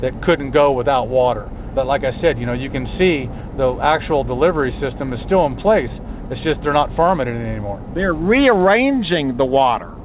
that couldn't go without water. But like I said, you know, you can see the actual delivery system is still in place. It's just they're not farming it anymore. They're rearranging the water.